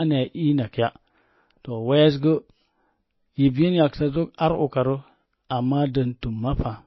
anmi a innak ya to wees gə yibyin yaksazok